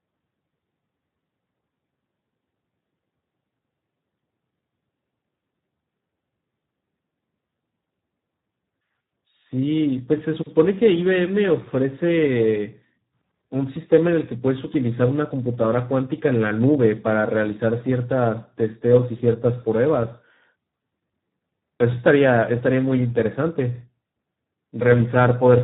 Sí, pues se supone que IBM ofrece un sistema en el que puedes utilizar una computadora cuántica en la nube para realizar ciertas testeos y ciertas pruebas. Eso estaría, estaría muy interesante. realizar, poderte